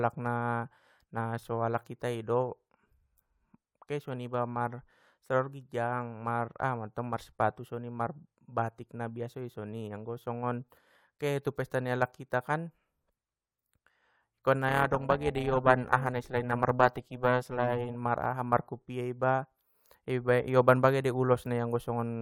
alak na so alak ita i do, ke songoni iba mar salaor gitjang mar aha mantong ma sipatu mar batik na biasoi anggo sonon ke tu pesta ni alak ita kan kon na dong bagen dei i oban selain na marbatik iba selain markupiah iba i oban bage dei ulos ni anggo songon